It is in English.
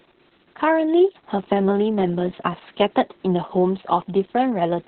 currently her family members are scattered in the homes of different